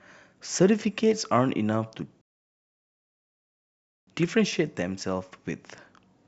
certificates aren't enough to differentiate themself with